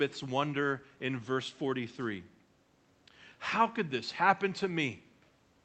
wonder in verse 43. How could this happen to me?